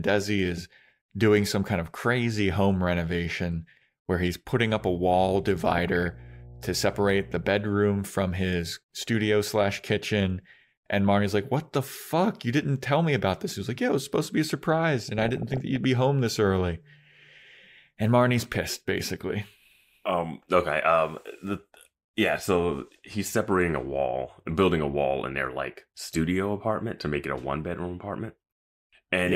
Desi is doing some kind of crazy home renovation where he's putting up a wall divider to separate the bedroom from his studio slash kitchen. And Marnie's like, What the fuck? You didn't tell me about this. He was like, Yeah, it was supposed to be a surprise. And I didn't think that you'd be home this early and Marnie's pissed basically. Um. Okay. Um. The yeah. So he's separating a wall, building a wall in their like studio apartment to make it a one bedroom apartment, and